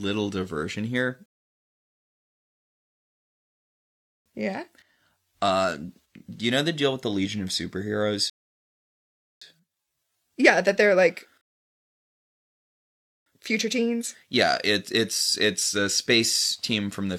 little diversion here. Yeah. Uh do you know the deal with the Legion of Superheroes? Yeah, that they're like future teens. Yeah, it's it's it's a space team from the